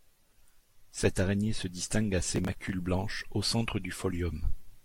Cette araignée se distingue à ses macules blanches au centre du folium.